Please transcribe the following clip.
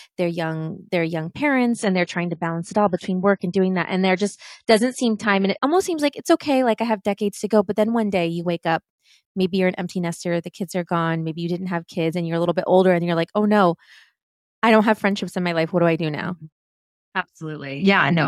They're young, they're young parents, and they're trying to balance it all between work and doing that. And there just doesn't seem time. And it almost seems like it's okay, like I have decades to go. But then one day you wake up maybe you're an empty nester, the kids are gone, maybe you didn't have kids and you're a little bit older and you're like, oh no, I don't have friendships in my life. What do I do now? Absolutely. Yeah, no,